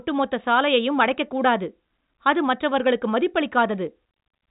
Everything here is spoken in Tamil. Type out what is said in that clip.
ஒட்டுமொத்த சாலையையும் அடைக்கக்கூடாது. அது மற்றவர்களுக்கு மதிப்பளிக்காதது!